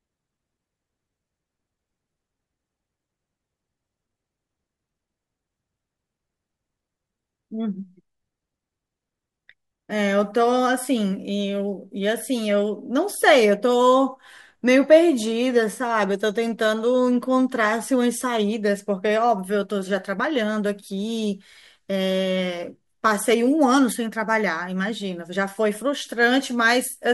Uhum. É, eu tô assim, e eu, e assim, eu não sei, eu tô meio perdida, sabe? Eu tô tentando encontrar assim, umas saídas, porque, óbvio, eu tô já trabalhando aqui, é, passei um ano sem trabalhar, imagina, já foi frustrante, mas